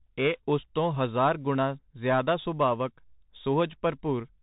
ਇਹ ਉਸ ਤੋਂ ਹਜ਼ਾਰ ਗੁਣਾਂ ਜ਼ਿਆਦਾ ਸੁਭਾਵਕ, ਸੁਹਜ-ਭਰਪੂਰ,